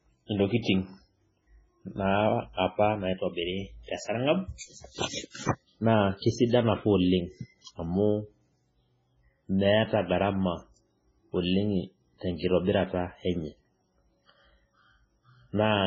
intokitin naa apa naitobirri teesarngab, naa kaisidan apa oleng', amu meeta gharama oleng' tenkitobirata enye. Naa